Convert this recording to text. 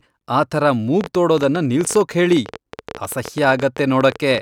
ಆ ಥರ ಮೂಗ್ ತೋಡೋದನ್ನ ನಿಲ್ಸೋಕ್ ಹೇಳಿ, ಅಸಹ್ಯ ಆಗತ್ತೆ ನೋಡಕ್ಕೆ.